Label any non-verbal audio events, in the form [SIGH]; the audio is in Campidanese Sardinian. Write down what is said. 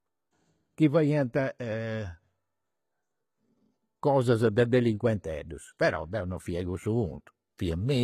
chi fadiant [HESITATION] cosas de delinqueteddus. Però deu non fia a cussu puntu, fia mesu,